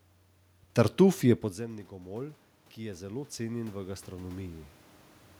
Tartuf je podzemni gomolj, ki je zelo cenjen v gastronomiji.